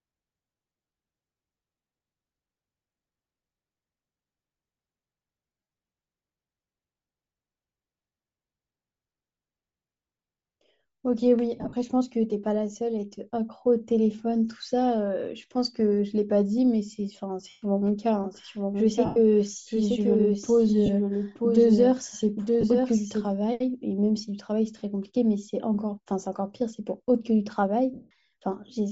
Ok, oui. Après, je pense que t'es pas la seule à être accro au téléphone, tout ça. euh, je pense que je l'ai pas dit, mais c'est enfin, c'est sûrement mon cas. hein. Je sais que si je le pose euh, deux heures, si c'est pour autre que du travail, et même si du travail c'est très compliqué, mais c'est encore, enfin, c'est encore pire, c'est pour autre que du travail. Enfin, j'ai,